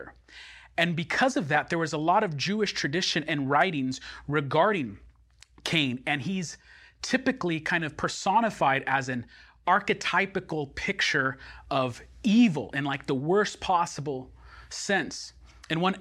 And because of that, there was a lot of Jewish tradition and writings regarding Cain, and he's typically kind of personified as an archetypical picture of evil in like the worst possible sense. In one